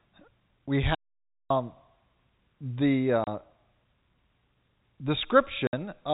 we have um, the uh, description